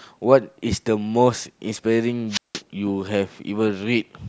what is the most inspiring you have ever read